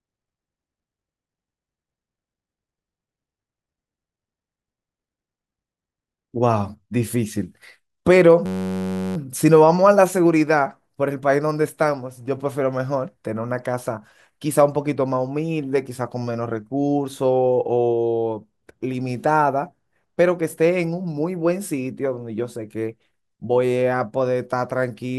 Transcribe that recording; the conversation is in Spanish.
Wow, difícil. Pero si nos vamos a la seguridad por el país donde estamos, yo prefiero mejor tener una casa quizá un poquito más humilde, quizá con menos recursos o limitada, pero que esté en un muy buen sitio donde yo sé que voy a poder estar tranquilo